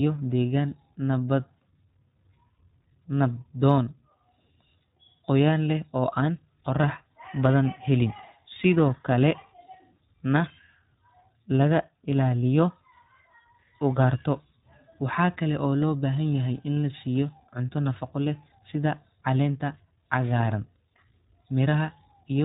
deegaan nabad nabdoon, qoyaan leh oo aan qorrax badan helin, sidoo kale na laga ilaaliyo ugaarto. Waxaa kale oo loo baahan yahay in la siiyo cunto nafaqo leh sida caleenta cagaaran, miraha iyo